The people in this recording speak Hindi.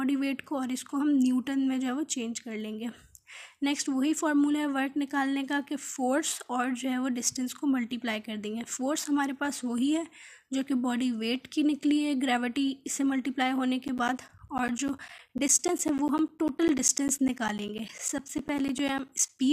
बॉडी वेट को और इसको हम न्यूटन में जो है वो चेंज कर लेंगे नेक्स्ट वही फार्मूला है वर्क निकालने का कि फ़ोर्स और जो है वो डिस्टेंस को मल्टीप्लाई कर देंगे फ़ोर्स हमारे पास वही है जो कि बॉडी वेट की निकली है ग्रेविटी से मल्टीप्लाई होने के बाद और जो डिस्टेंस है वो हम टोटल डिस्टेंस निकालेंगे सबसे पहले जो है हम स्पीड